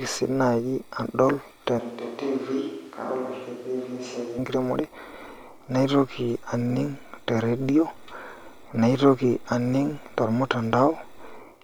sii naai adol te TV kadol oshi te TV esiai enkiremore naitoki aning' te redio naitoki aning' tormutandao